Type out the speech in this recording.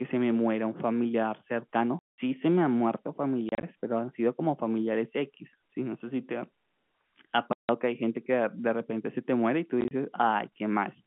se me muera un familiar cercano. Sí se me han muerto familiares, pero han sido como familiares X, ¿sí? No sé si te ha ha pasado que hay gente que de de repente se te muere y tú dices, ay, qué mal.